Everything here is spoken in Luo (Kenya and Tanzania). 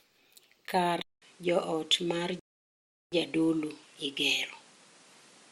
Kar joot mar jadolo Igero.